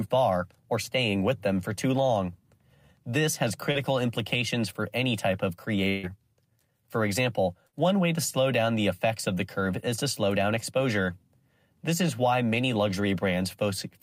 far or staying with them for too long. This has critical implications for any type of creator. For example, one way to slow down the effects of the curve is to slow down exposure. This is why many luxury brands fo-